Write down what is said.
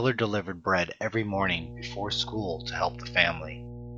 delivered bread every morning before school to help the family.